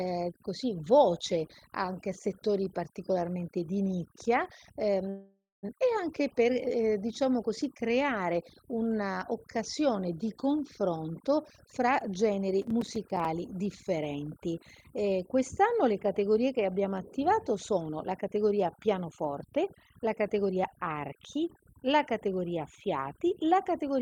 eh, così voce anche a settori particolarmente di nicchia ehm, e anche per eh, diciamo così creare un'occasione di confronto fra generi musicali differenti. Eh, quest'anno le categorie che abbiamo attivato sono la categoria pianoforte, la categoria archi, la categoria fiati, la categoria